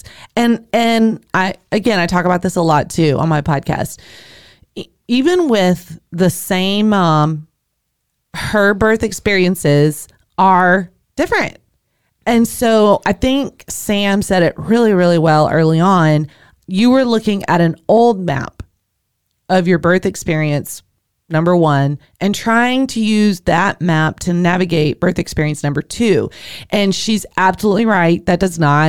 And and I again I talk about this a lot too on my podcast. E- even with the same mom, um, her birth experiences are different. And so I think Sam said it really really well early on. You were looking at an old map of your birth experience number one, and trying to use that map to navigate birth experience number two. And she's absolutely right. That does not